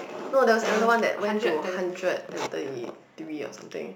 no there was another one they went to hundred and thirty degrees or something